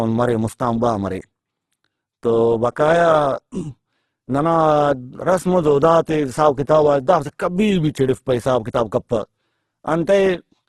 مرے مُستان با مرے تو بقایا ننا رسم ؤ دوداتے حساب کتابات دافتے کبھی بھی چیڑفپہ حساب کتاب کپہ انتئے